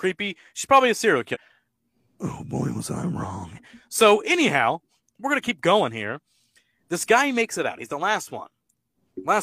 creepy. She's probably a serial killer. Oh boy, was I wrong. So, anyhow, we're going to keep going here. This guy makes it out. He's the last one, last